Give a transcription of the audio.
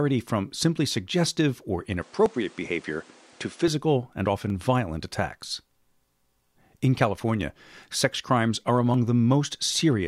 from simply suggestive or inappropriate behavior to physical and often violent attacks. In California, sex crimes are among the most serious